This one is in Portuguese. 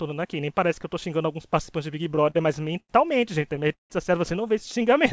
tô dando aqui. Nem parece que eu tô xingando alguns participantes de Big Brother, mas mentalmente, gente. Na minha rede você não vê esses xingamentos.